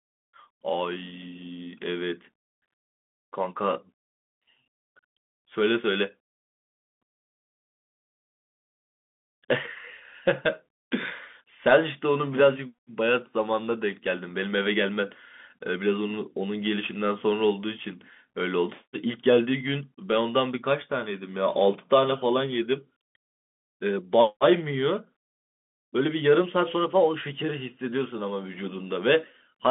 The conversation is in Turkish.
Ay evet. Kanka söyle söyle. Sen işte onun birazcık bayat zamanına denk geldin. Benim eve gelmen e, biraz onun, onun gelişinden sonra olduğu için öyle oldu. İlk geldiği gün ben ondan birkaç tane yedim ya. Altı tane falan yedim. E, baymıyor. Böyle bir yarım saat sonra falan o şekeri hissediyorsun ama vücudunda ve